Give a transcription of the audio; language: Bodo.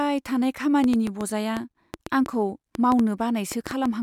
थानाय खामानिनि बजाया आंखौ मावनो बानायसो खालामहांबाय।